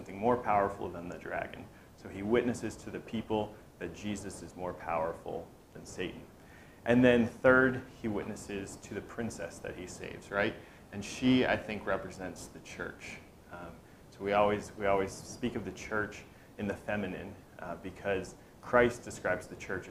something more powerful than the dragon. So he witnesses to the people that Jesus is more powerful than Satan. And then, third, he witnesses to the princess that he saves, right? And she, I think, represents the church. Um, so we always, we always speak of the church in the feminine uh, because Christ describes the church